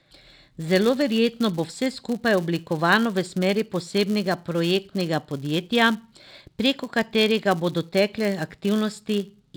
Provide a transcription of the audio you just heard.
Zelo verjetno bo vse skupaj oblikovano v smeri posebnega projektnega podjetja, preko katerega bodo tekle aktivnosti,